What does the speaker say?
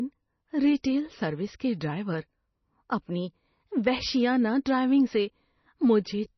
retail service کے driver اپنی وحشیانہ ڈرائیونگ سے مجھے